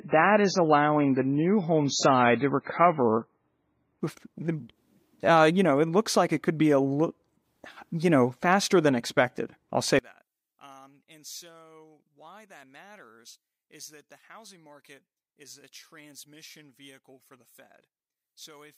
that is allowing the new home side to recover. Uh, you know, it looks like it could be a, you know, faster than expected. I'll say that. Um, and so, why that matters is that the housing market is a transmission vehicle for the Fed. So, if